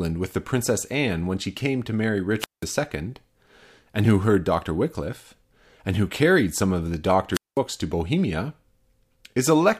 with the Princess Anne when she came to marry Richard II, and who heard Dr. Wycliffe, and who carried some of the doctor's books to Bohemia, is a